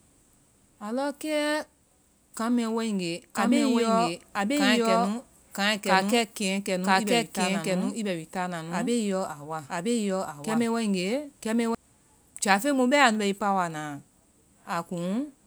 Alɔ kɛ, kaŋ mɛ wae nge, a be ii yɔ kaŋɛ kɛ nu-kaakɛ keŋ kɛ nu ii bɛ wi taana nu. Aa be ii yɔ aa wa. Kɛmɛ wae nge, jaafeŋ mu bɛ anu bɛ ii pawa na, a kuŋ